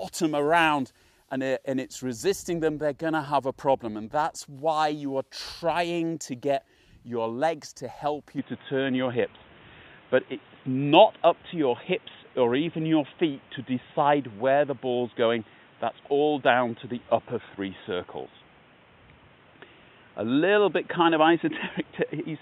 bottom around and, it, and it's resisting them, they're gonna have a problem. And that's why you are trying to get your legs to help you to turn your hips. But it's not up to your hips or even your feet to decide where the ball's going. That's all down to the upper three circles. A little bit kind of esoteric,